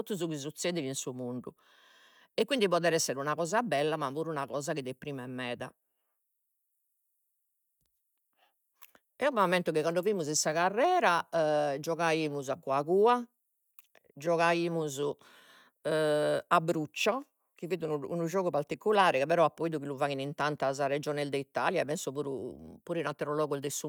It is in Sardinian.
totu su chi suzzedit in su mundu, e quindi podet essere una cosa bella ma puru una cosa chi deprimet meda. Eo m'ammento chi cando fimus in sa carrera giogaimus a cua cua, giogaimus a brucio, chi fit unu unu giogu particulare, chi però apo idu chi lu faghen in tantas regiones de Italia, penso puru in atteros logos de su